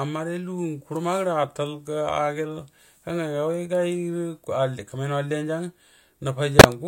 amma day lugu kurama gərə atal, ayel kanyay ngar guau gay gərv kamay naw alliya jaga nefju